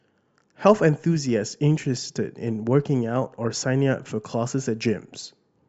health enthusiasts interested in working out or signing up for classes at gyms